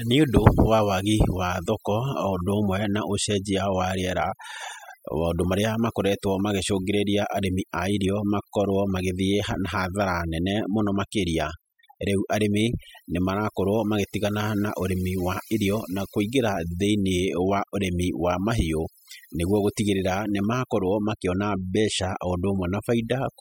Nĩ ũndũ wa waagi wa thoko o ũndũ ũmwe na ũcenjia wa rĩera, maũndũ marĩa makoretwo magĩcũngĩrĩria arĩmi a irio makorwo magĩthiĩ na hathara nene mũno makĩria. Rĩu arĩmi, nĩ marakorwo magĩtigana na ũrĩmi wa irio, na kũingĩra thĩiniĩ wa ũrĩmi wa mahiũ, nĩguo gũtigĩrĩra, nĩ makorwo makĩona mbeca o ũndũ ũmwe na baida,